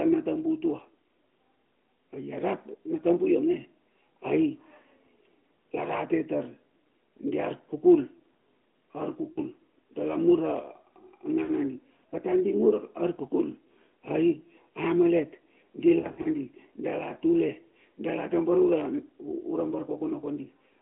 na tambu tua. Ai ia rap na tambu ionga ai, ia rate tar diarkukul arkukul a malet? Dilar nangandi, dala tule dala tambar ura barkokono kondi